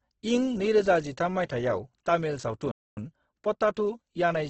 इं 2013 माइथायाव तामिल सावथुन पट्टाथु यानाईजों